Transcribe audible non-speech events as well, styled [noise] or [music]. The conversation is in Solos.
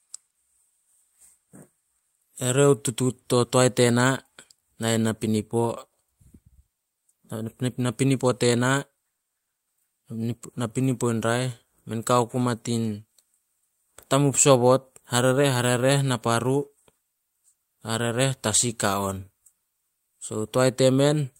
Ere o tutuut to toae tena nahen napirupo. [hesitation] Napinipo tena, napinipo i raeh. Men kao ku ma tin tamup sobot, harereh-harereh, naparu, harereh tasi ka on. So toae temen,